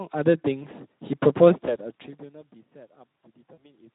other things he proposed that a tribunal be set up to determine if the